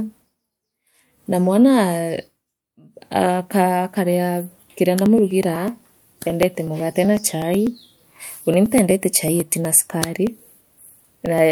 naa mwanaa aaka akaria biria ndemurugira eendete mugate na chai uuni mbendete chai itina sufuria naa